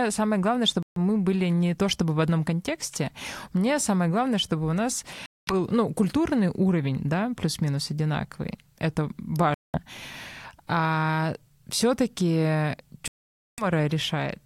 самое главное, чтобы мы были не то чтобы в одном контексте, мне самое главное, чтобы у нас был ну, культурный уровень, да, плюс-минус одинаковый. Это важно. А все-таки юмора решает.